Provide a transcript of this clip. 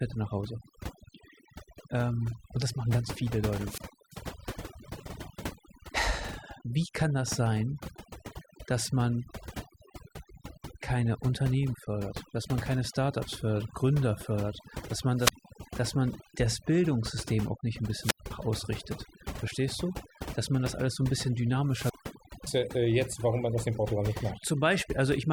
fährt er nach Hause. Ähm, und das machen ganz viele Leute Wie kann das sein, dass man keine Unternehmen fördert, dass man keine Startups fördert, Gründer fördert, dass man dass man das Bildungssystem auch nicht ein bisschen danach ausrichtet. Verstehst du? Dass man das alles so ein bisschen dynamischer äh, jetzt, warum man das in Portugal nicht macht? Zum Beispiel, also ich